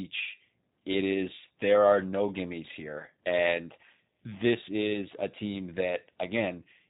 peach it is there are no gimmies here, and this is a team that again,